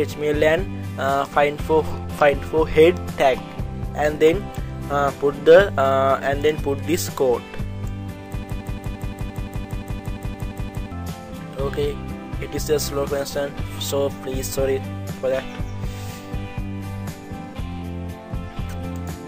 HTML and uh, find for find for head tag and then uh, put the uh, and then put this code okay it is just slow question, so please sorry for that